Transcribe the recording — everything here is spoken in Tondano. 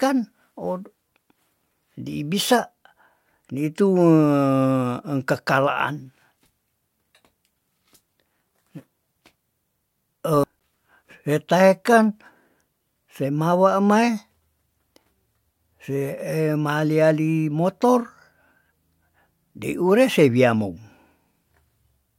odo dibisa ditung engkakalaan setaeken, semawa emae, se emaliali motor de ure se wiamou.